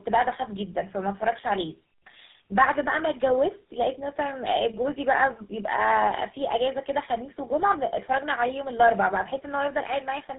بقى بخاف جدا فما اتفرجش عليه بعد بقى ما اتجوزت لقيت مثلا جوزي بقى بيبقى في اجازه كده خميس وجمعه بن- اتفرجنا عليه يوم الاربع بقى بحيث ان هو يفضل قاعد معايا خميس